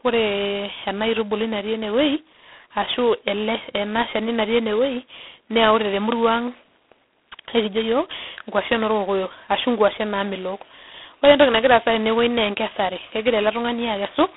ore enaitubului natii enewei, ashu enashani natii enewei, na ore temurua ang, ekijo yiok nkwashen orkokoyo. Ashu nkwashen namelook. Ore entoki nagira aasa tenewei naa enkesare. Kegira ele tung'ani akesu,